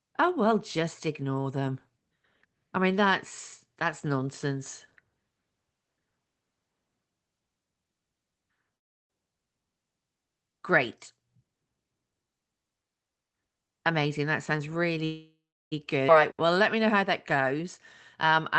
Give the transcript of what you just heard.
Oh well, just ignore them. I mean, that's that's nonsense. Great. Amazing. That sounds really good. right. Well, let me know how that goes. Um,